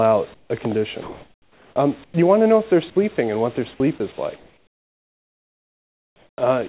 out a condition. Um, you want to know if they're sleeping and what their sleep is like. Uh,